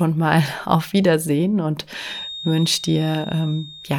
schon mal auf Wiedersehen und wünsche dir ähm, ja